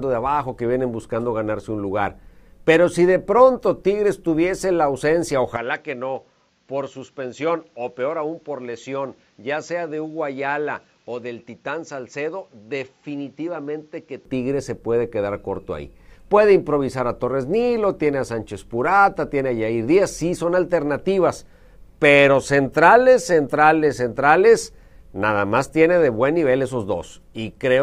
de abajo, que vienen buscando ganarse un lugar. Pero si de pronto Tigres tuviese la ausencia, ojalá que no, por suspensión o peor aún por lesión, ya sea de Hugo Ayala o del Titán Salcedo, definitivamente que Tigres se puede quedar corto ahí. Puede improvisar a Torres Nilo, tiene a Sánchez Purata, tiene a Yair Díaz, sí, son alternativas, pero centrales, centrales, centrales, nada más tiene de buen nivel esos dos. Y creo